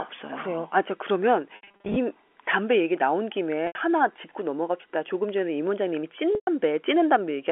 없어요. 그래요. 아저 그러면 이 담배 얘기 나온 김에 하나 짚고 넘어갑시다. 조금 전에 임 원장님이 찐 담배, 찌는 담배